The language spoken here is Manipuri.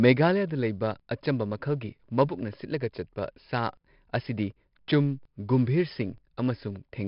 ꯃꯦꯘꯥꯂꯌꯥꯗ ꯂꯩꯕ ꯑꯆꯝꯕ ꯃꯈꯜꯒꯤ ꯃꯕꯨꯛꯅ ꯁꯤꯠꯂꯒ ꯆꯠꯄ ꯁꯥ ꯑꯁꯤꯗꯤ ꯆꯨꯝ, ꯒꯨꯝꯚꯤꯔꯁꯤꯡ ꯑꯃꯁꯨꯡ